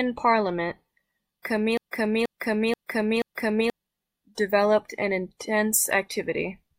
Parliament, Camilo developed an intense activity.